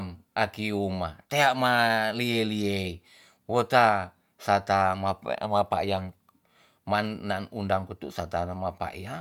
aki uma tea man lie lie we ta sa ta mape ma pakyang man naan undang katu sa ta ma pakyang